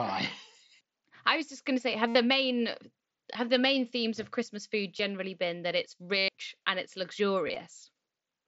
why. I was just going to say, have the main have the main themes of Christmas food generally been that it's rich and it's luxurious?